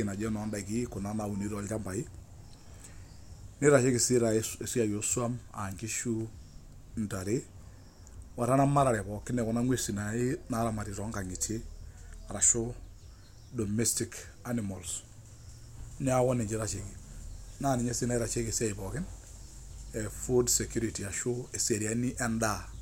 naji enoodaiki kuna nauni tolchambai, nitasheki si take esiai osuam ah nkishu, intare, weramatare pookin okuna ng'uesi naramati tonkang'itie arashu domestic animals, neeku ninche itasheki. Na ninye si naitasheki esiai pookin e food security ashu eseriani endaa.